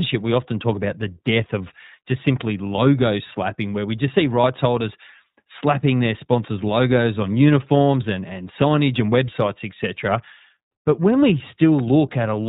we often talk about the death of just simply logo slapping, where we just see rights holders slapping their sponsors' logos on uniforms and, and signage and websites, etc. But when we still look at a